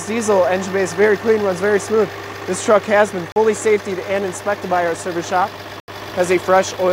diesel engine base, very clean, runs very smooth. This truck has been fully safety and inspected by our service shop. Has a fresh oil